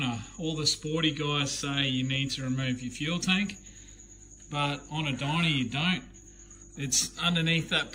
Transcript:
All the sporty guys say you need to remove your fuel tank, but on a Dyna you don't. It's underneath that